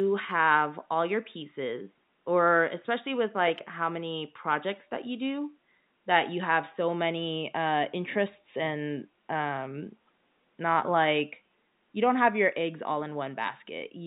have all your pieces or especially with like how many projects that you do that you have so many uh interests and um not like you don't have your eggs all in one basket.